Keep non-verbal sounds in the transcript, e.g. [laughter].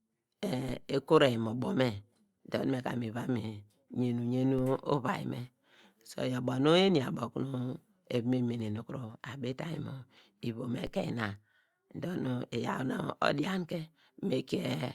ikureny mu ubo me dor me ka mi va yen uyen uvia me [unintelligible] oyor ubo nu eni abo okunu eva me mene nu kuru abitainy mu ivam ekeina dor nu iyaw nu odianke mi kie